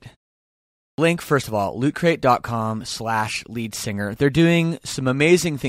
link, first of all, lootcrate.com slash lead singer. They're doing some amazing